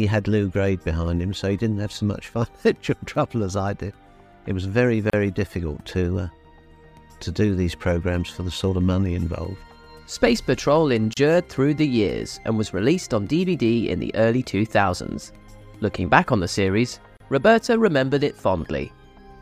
had Lew Grade behind him, so he didn't have so much financial trouble as I did. It was very, very difficult to uh, to do these programs for the sort of money involved. Space Patrol endured through the years and was released on DVD in the early 2000s. Looking back on the series, Roberta remembered it fondly.